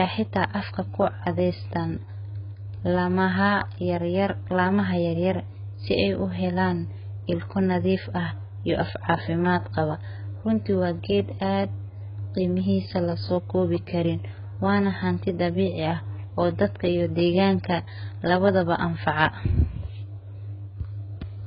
xita afka kacadeysan lamaaha yaryar sii ay uhelan ilka nadif ah iyo aaf cafimad qabaa, runtii waa geed horta qimihisa lasokobi karin, wanaa hanti dabicii ah iyo dadka iyo deganka labada baa anfaca.